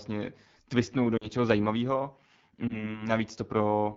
vlastně twistnou do něčeho zajímavého. Mm, navíc to pro,